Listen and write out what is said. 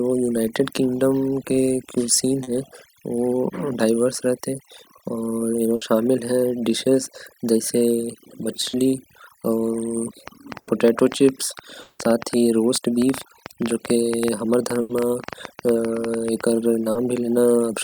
United Kingdom के पहक शैली बहुते डाइवर्स होथे। यूनाइटेड किंगडम में प्रमुख पाक शैली मन आथे। मछली आलू चिप्स अउ। भुंजल मांस गाय के जो कि हमर धर्म मे